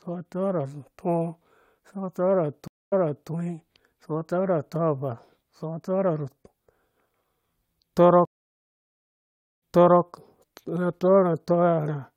sako tɔrha utɔɔ, sako tɔrha tɔnyi, sako tɔrha utɔvaa, sako tɔrha tɔrɔk, sako tɔrha tɔrha